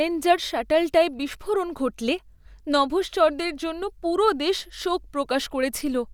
Challenger শাটলটায় বিস্ফোরণ ঘটলে নভশ্চরদের জন্য পুরো দেশ শোক প্রকাশ করেছিল।